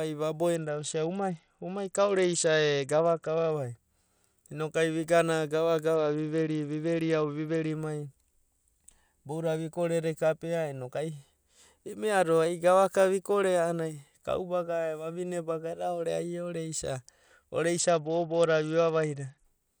ai va boe enida, “umai, umai kaore isa e gava kavavai”, noku ai vigana gava gava viveri ao viver mai bou dadai vikoreda kapea noku ai imiado ai gavaka ikore’aodo a’anana ai kau baga e vavine baga eda ore ai i’ore isa, ore isa bo’o bo’o da vivavaida,